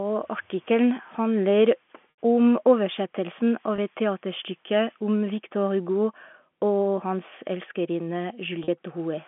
Og artikkelen handler om oversettelsen av et teaterstykke om Victor Hugo og hans elskerinne Juliette Drouet.